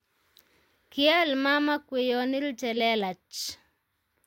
Kial mama kweyonil che lelach